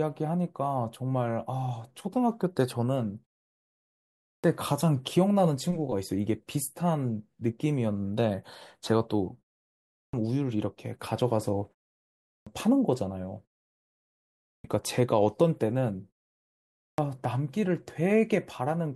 이야기 하니까 정말 아 초등학교 때 저는 그때 가장 기억나는 친구가 있어요. 이게 비슷한 느낌이었는데, 제가 또 우유를 이렇게 가져가서 파는 거잖아요. 보니까 제가 어떤 때는 우유가 남기를 되게 바라는